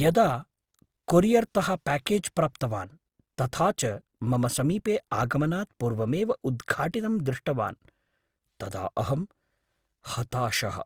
यदा कोरियर्तः प्याकेज् प्राप्तवान्, तथा च मम समीपे आगमनात् पूर्वमेव उद्घाटितं दृष्टवान्, तदा अहं हताशः